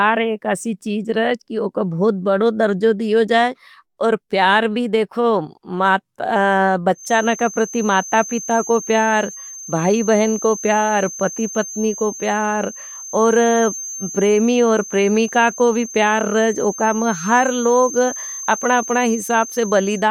प्यार एक असी चीज रज, कि वोक बहुत बड़ो दर्जो दियो जाएँ और प्यार भी देखो। बच्चाना का प्रति माता-पिता को प्यार भाई-बहेन को प्यार, पती-पत्नी को प्यार और प्रेमी और प्रेमीका को भी प्यार रज। हर लोग अपना-अपना हिसाप से बलीदान